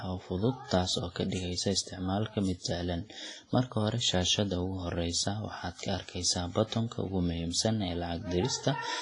oo fudud, taas oo ka dhigaysa isticmaalka mid sahlan. Marka hore, shaashadda ugu horeysa waxaad ka arkaysaa button ka ugu muhiimsan ee lacag dirista,